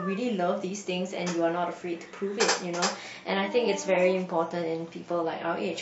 really love these things and you are not afraid to prove it you know and I think it's very important in people like our age